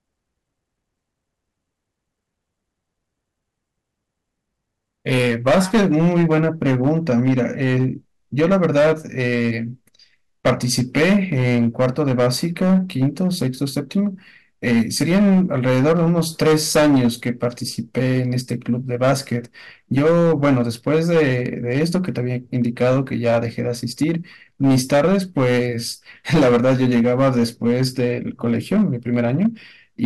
Eh, Vázquez, muy buena pregunta. Mira, eh, yo la verdad, eh, Participé en cuarto de básica, quinto, sexto, séptimo. Eh, serían alrededor de unos tres años que participé en este club de básquet. Yo, bueno, después de, de esto que te había indicado que ya dejé de asistir, mis tardes, pues la verdad yo llegaba después del colegio, mi primer año,